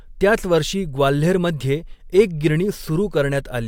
त्याच वर्षी ग्वाल्हेरमध्ये एक गिरणी सुरू करण्यात